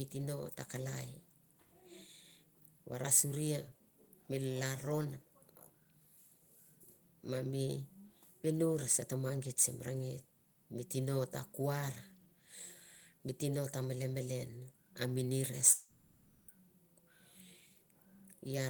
tino ra kalai vara suria mi laron ma mi vinur se tamagir sim vagir mi tino ta kuar mi tino ta melmelen a mi nires